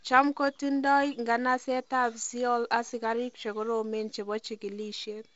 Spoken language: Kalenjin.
Chamkotindoi nganaset ab Seoul asikarik chekorom chebo chikilisiet